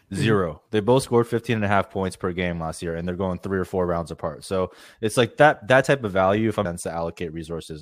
zero. They both scored 15 and a half points per game last year, and they're going three or four rounds apart. So it's like that that type of value. If I'm sense to allocate resources